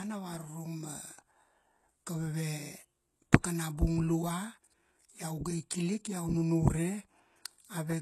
tana varurung ma kaveve pakana bung lua, iau ga i kilik iau nunure, ave